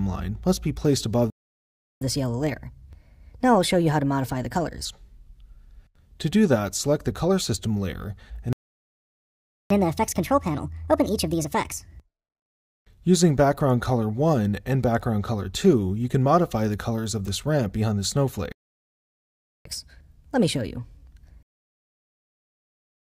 timeline must be placed above this yellow layer. Now I'll show you how to modify the colors. To do that, select the Color System layer, and in the Effects Control panel, open each of these effects. Using Background Color 1 and Background Color 2, you can modify the colors of this ramp behind the snowflakes. Let me show you.